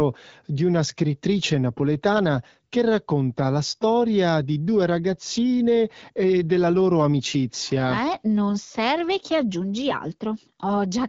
di una scrittrice napoletana che racconta la storia di due ragazzine e della loro amicizia? Eh, non serve che aggiungi altro. Ho già